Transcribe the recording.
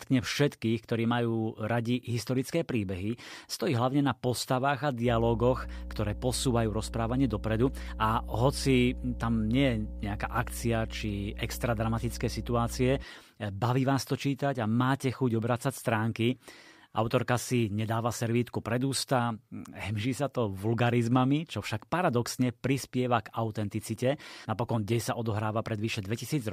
všetkých, ktorí majú radi historické príbehy. Stojí hlavne na postavách a dialogoch, ktoré posúvajú rozprávanie dopredu. A hoci tam nie je nejaká akcia či extra dramatické situácie, baví vás to čítať a máte chuť obracať stránky. Autorka si nedáva servítku pred ústa, hemží sa to vulgarizmami, čo však paradoxne prispieva k autenticite. Napokon dej sa odohráva pred vyše 2000